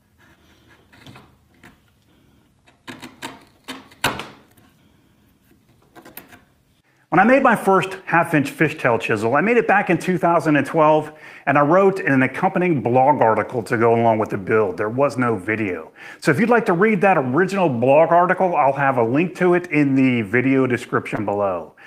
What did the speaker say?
When I made my first half inch fishtail chisel, I made it back in 2012 and I wrote an accompanying blog article to go along with the build. There was no video. So if you'd like to read that original blog article, I'll have a link to it in the video description below.